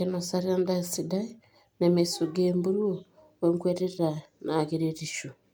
enkinosata enda sidai, nemisugaa empuruo, wenkwetita na keretisho.